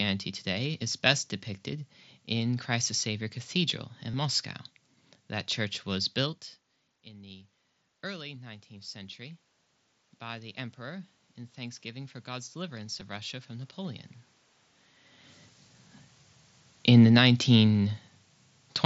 Christianity today is best depicted in Christ the Savior Cathedral in Moscow. That church was built in the early 19th century by the emperor in thanksgiving for God's deliverance of Russia from Napoleon. In the 1920s